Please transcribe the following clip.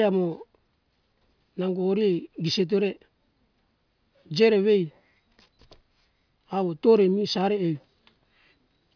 amo nango uri gisetore jerevei awo tore mi sare ai